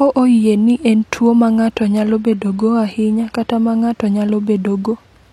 oyie ni en tuwo ma ng’ato nyalo bedogo ahinya kata ma ng’ato nyalo bedogo.